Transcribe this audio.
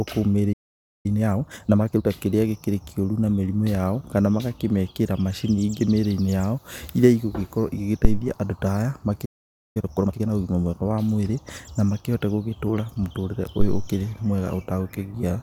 kũũ mĩĩrĩ-inĩ yao na magakĩruta kĩrĩa gĩkĩrĩ kĩũru na mĩrimũ yao kana magakĩmekĩra macini ingĩ mĩĩrĩ-inĩ yao iria igũgĩkorwo igĩgĩteithia andũ ta aya makĩhote gũkorwo na ũgima mwega wa mwĩrĩ, na makĩhote gũgĩtũra ũtũrĩre ũyũ ũkĩrĩ mwega